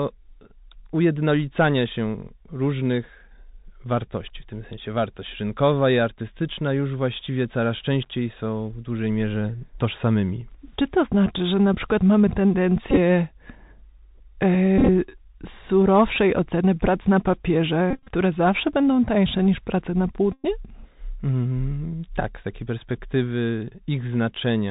ujednolicania się różnych wartości, w tym sensie wartość rynkowa i artystyczna już właściwie coraz częściej są w dużej mierze tożsamymi. Czy to znaczy, że na przykład mamy tendencję e, surowszej oceny prac na papierze, które zawsze będą tańsze niż prace na płótnie? Mhm. tak, z takiej perspektywy ich znaczenia,